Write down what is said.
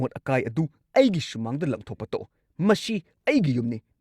ꯑꯃꯣꯠ-ꯑꯀꯥꯏ ꯑꯗꯨ ꯑꯩꯒꯤ ꯁꯨꯃꯥꯡꯗ ꯂꯪꯊꯣꯛꯄ ꯇꯣꯛꯑꯣ꯫ ꯃꯁꯤ ꯑꯩꯒꯤ ꯌꯨꯝꯅꯤ,